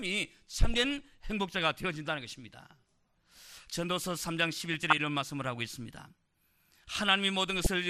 사람이 참된 행복자가 되어진다는 것입니다 전도서 3장 11절에 이런 말씀을 하고 있습니다 하나님이 모든 것을